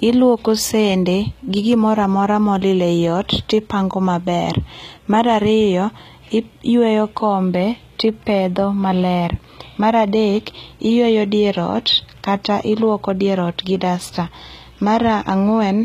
iluoko sende gi gimoro amoro amora molil e ot to ipango maber. Mar ariyo iyweyo kombe to ipedho maler, mar adek iyweyo dier ot kata iluoko dier ot gi dasta, mar angwen,